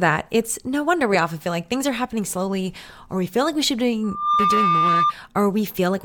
that, it's no wonder we often feel like things are happening slowly, or we feel like we should be doing more, or we feel like